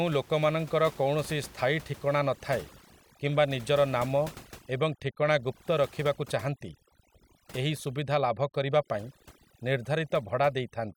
ଯେଉଁଲୋକମାନଙ୍କର କୌଣସି ସ୍ଥାୟୀଠିକଣା ନଥାଏ କିମ୍ବା ନିଜର ନାମ ଏବଂ ଠିକଣା ଗୁପ୍ତରଖିବାକୁ ଚାହାନ୍ତି ଏହି ସୁବିଧା ଲାଭ କରିବା ପାଇଁ ନିର୍ଦ୍ଧାରିତ ଭଡ଼ା ଦେଇଥାନ୍ତି